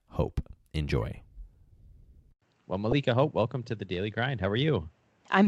Hope. Enjoy. Well, Melika Hope, welcome to the Daily Grind. How are you? I'm